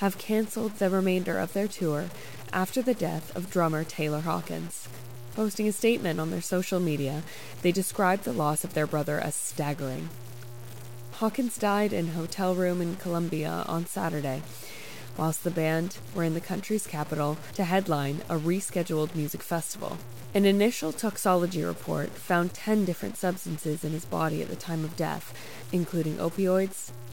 have cancelled the remainder of their tour after the death of drummer Taylor Hawkins. Posting a statement on their social media, they described the loss of their brother as staggering. Hawkins died in a hotel room in Colombia on Saturday, whilst the band were in the country's capital to headline a rescheduled music festival. An initial toxology report found 10 different substances in his body at the time of death, including opioids